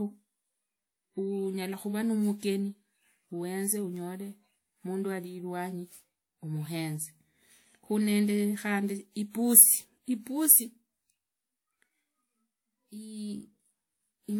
uu- unyalaa khuvaa numugeni wetsee onyole muntu aliewanyi uwenzee khandi ipusii ipusii iii-